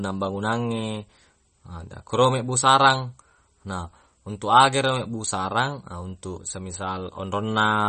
bangunang-bangunangnge na akkero mibbu sarang na untuq aga ero mibbu sarang na untuk semisal onronna